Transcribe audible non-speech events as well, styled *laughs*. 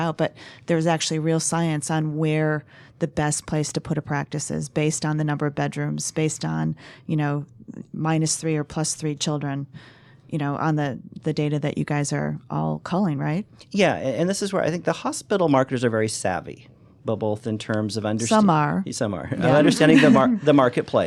out but there was actually real science on where the best place to put a practice is based on the number of bedrooms based on you know minus 3 or plus 3 children you know, on the, the data that you guys are all culling, right? Yeah. And this is where I think the hospital marketers are very savvy, but both in terms of understanding. Some are. Some are. Yeah. understanding the, mar- *laughs* the marketplace